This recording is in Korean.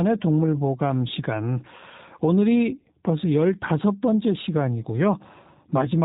동물 보감 시간 오늘이 벌써 열다섯 번째 시간이고요. 마지막